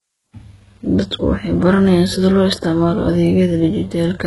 Dadku waxay baranayaan sida loo isticmaalo adeegyada dhijitaalka